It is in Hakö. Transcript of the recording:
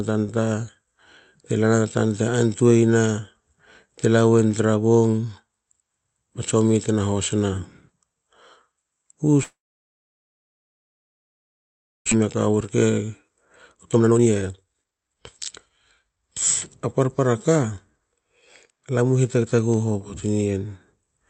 tra tanta na tanta antuena tela wen tra bong ba tsomi tena hosna. Ku homima kawu rke ktomna noni e a par- para ka. alamu hitaghu hoboti nien